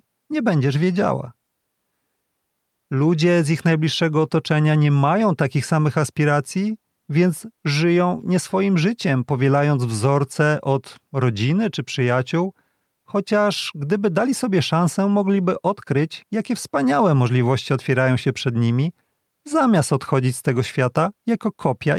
nie będziesz wiedziała. Ludzie z ich najbliższego otoczenia nie mają takich samych aspiracji, więc żyją nie swoim życiem, powielając wzorce od rodziny czy przyjaciół, Chociaż gdyby dali sobie szansę, mogliby odkryć, jakie wspaniałe możliwości otwierają się przed nimi, zamiast odchodzić z tego świata jako kopia